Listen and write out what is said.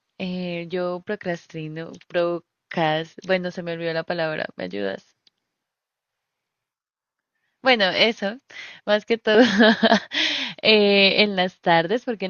eh, yo procrastino, procras, bueno, se me olvidó la palabra, ¿me ayudas? Bueno, eso, más que todo eh, en las tardes, porque en